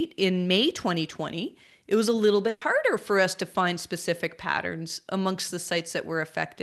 in May 2020, it was a little bit harder for us to find specific patterns amongst the sites that were affected.